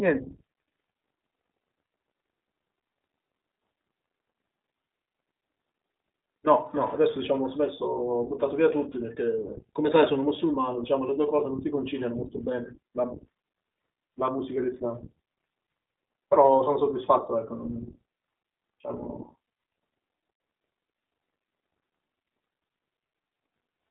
niente, no, no, adesso diciamo ho smesso, ho buttato via tutti perché, come sai, sono musulmano, diciamo, le due cose non si conciliano molto bene, la, la musica e l'Islam. Però sono soddisfatto, ecco, non- diciamo...